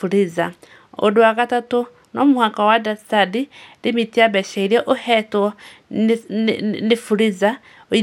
Fuliza. Ũndũ wa gatatũ, no mũhaka ũandastandi limit ya mbeca iria ũhetwo nĩ Fuliza iria